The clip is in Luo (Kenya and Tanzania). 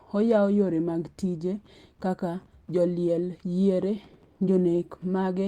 oyawo yore mag tije kaka joliel yiere, jonek mage